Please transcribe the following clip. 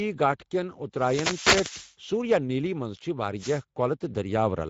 گھاٹھ كین اٗتراین پیٹھ ، سوُریانیلی مَنٛز چھِ واریاہ کۄلہٕ تہٕ دریاو